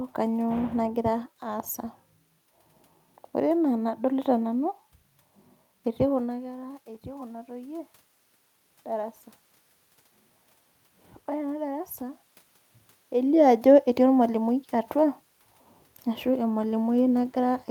kanyio nagira aasa ore enaenarolita nanu etii kuna toyie darasa ore enadarasa elio ajo etii ormalimui atua ashu emalimui nagirai